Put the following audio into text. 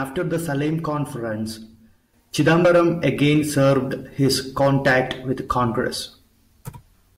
after the Salem conference Chidambaram again severed his contact with Congress.